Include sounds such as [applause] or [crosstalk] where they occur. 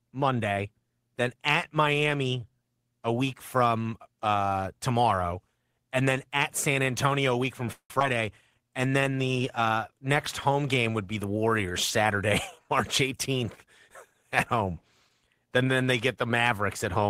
Monday, then at Miami a week from uh, tomorrow, and then at San Antonio a week from Friday and then the uh, next home game would be the Warriors Saturday, [laughs] March 18th at home. Then then they get the Mavericks at home